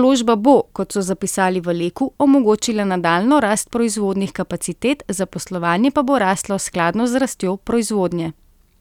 naložba bo, kot so zapisali v Leku, omogočila nadaljnjo rast proizvodnih kapacitet, zaposlovanje pa bo raslo skladno z rastjo proizvodnje.